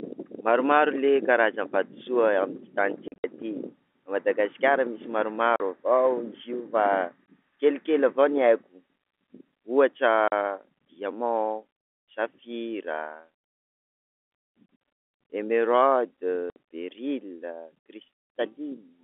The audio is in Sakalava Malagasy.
Maromaro ley karazana vatosoa amty tanintsika ty, Madagasikara misy maromaro avao izy io fa kelikely avao ny aiko, ohatra: diamant, safira, emeraude, beryl, cristal iny.